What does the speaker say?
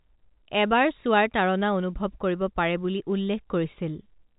এবাৰ চোৱাৰ তাড়ণা অনুভৱ কৰিব পাৰে বুলি উল্লেখ কৰিছিল